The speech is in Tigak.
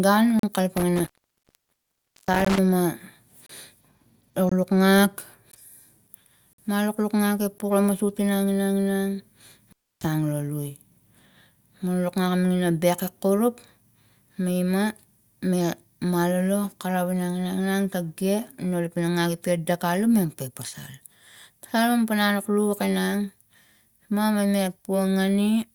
gun mam kalapang mam ma lukluk ngak. ma lukluk ngak me puk me masuk inang inang sang lo lui me lukluk ngak ina beg lo kuruk me ima me malolo karau inang inang ta ge na lukluk ma ina ta ge alu me pasal. pasal me pana ek lukluk panang me pungani